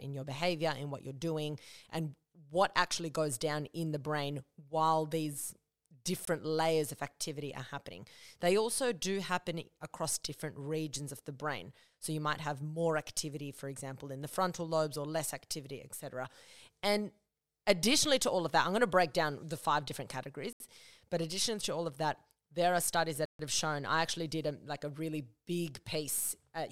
in your behavior, in what you're doing, and what actually goes down in the brain while these different layers of activity are happening. They also do happen across different regions of the brain. So you might have more activity, for example, in the frontal lobes or less activity, etc. And additionally to all of that, I'm going to break down the five different categories, but additionally to all of that, there are studies that have shown I actually did a, like a really big piece at